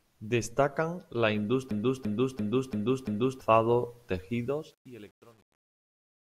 Destacan la industria calzado, tejidos y electrónica.